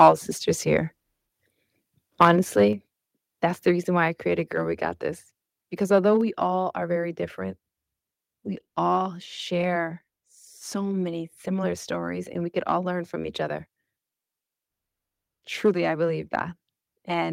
all sisters here. Honestly, that's the reason why I created Girl We Got This because although we all are very mm-hmm. different, we all share so many similar stories and we could all learn from each other. Truly, I believe that. And